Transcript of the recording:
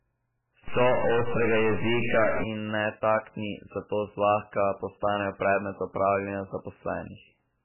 So ostrega jezika in netaktni, zato zlahka postanejo predmet opravljanja zaposlenih.